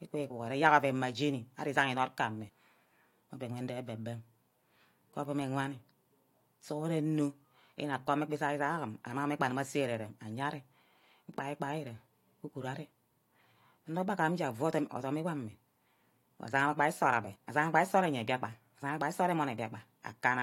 Ikiguhure ayerk oven mma jeni ari sam inud ke ame mme oven wor ndegehe egbem ke ovum eh wanni, sughuren nno, yene akama gbe isai-sai agim amang mme gbea aguma ase ke ere-rem iye ari, igbai-igbai ere ke uguru ari anor ajegem afu odum mme weh asagha gbe nsort abbe aje gbe nsort mbiakpan, asegha gbe nsort amon mbiakpan akana-beh